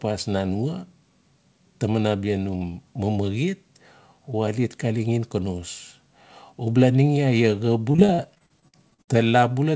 tapas nanua taman abia num mamaet u alet langen ti le konos. U bale ningi aiaa xa ta la bula